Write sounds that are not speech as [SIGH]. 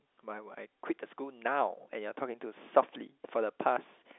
my [NOISE] I quit the school now and you're talking too softly for the past